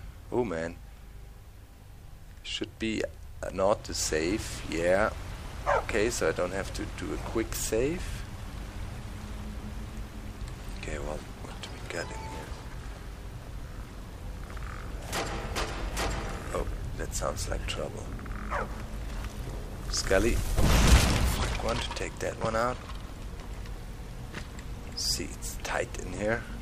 Oh man. Should be not to save, yeah. Okay, so I don't have to do a quick save. Okay, well, what do we got in here? Oh, that sounds like trouble. Scully, I want to take that one out. See, it's tight in here.